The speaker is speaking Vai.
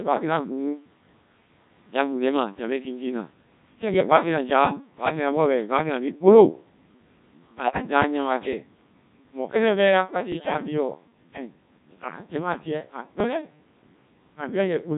páakenaa gúu nu. Kɛ a gbuŋdɛ i ma. Kɛ a bɛ i kiikiin na. páakenaa jaa, páakenaa bɔ bɛ. páakenaa bhii kolo! Ai a jáa nyia wa kɛ. Mɔkɛndɛ́ bɛɛ ya kpatiie jaa bi lɔ, ai-kɛmu ai tiiɛ, a kpɛlɛ. A bi wae nge, ai koŋnde